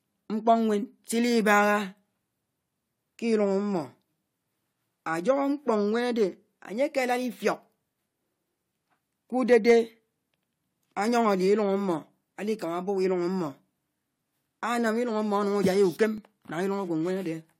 mkpó ñwèn sílíbáhá kílùñ ámmó. Ájóhó mkpó ñwén ádé ányéké lád ífìók kùdédé ányóñ álí ílùñ ámmó álíkámá ábùb ìlùñ ámmó ánám ìlùñ ámmó ánùñ ásáyá ùkém náñá ìlùñ ágwòñwén áde